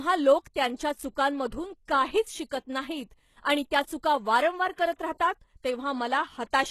लोक त्यांच्या चुकांमधून काहीच शिकत नाहीत आणि त्या चुका वारंवार करत राहतात तेव्हा मला हताशा